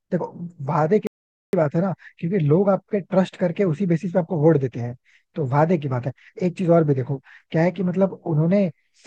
देखो वादे की बात है ना क्योंकि लोग आप पे ट्रस्ट करके उसी बेसिस पे आपको वोट देते हैं तो वादे की बात है एक चीज और भी देखो क्या है कि मतलब उन्होंने